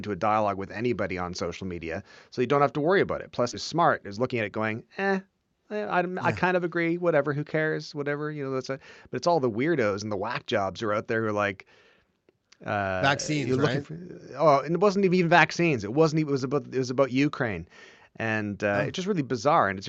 into a dialogue with anybody on social media, so you don't have to worry about it. Plus, who's smart is looking at it going, eh, Eh, I, yeah. I kind of agree. Whatever, who cares? Whatever, you know. That's a, but it's all the weirdos and the whack jobs who are out there who are like uh, vaccines, right? For, oh, and it wasn't even vaccines. It wasn't. Even, it was about it was about Ukraine, and uh, oh. it's just really bizarre. And it's